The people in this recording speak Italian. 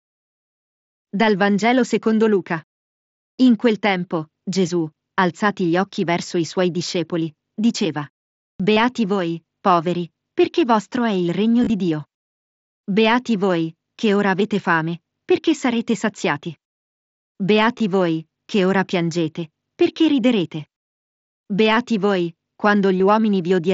Dal Vangelo secondo Luca. In quel tempo, Gesù, alzati gli occhi verso i suoi discepoli, diceva, Beati voi, poveri, perché vostro è il regno di Dio. Beati voi, che ora avete fame, perché sarete saziati. Beati voi, che ora piangete, perché riderete. Beati voi, quando gli uomini vi